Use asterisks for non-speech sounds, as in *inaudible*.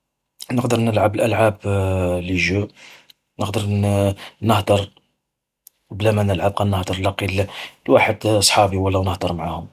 *noise* نقدر نلعب الألعاب *hesitation* ليجو، نقدر ن-نهدر، بلا ما نلعب، قنهدر نلقي ل-لواحد *hesitation* أصحابي ولا نهدر معاهم.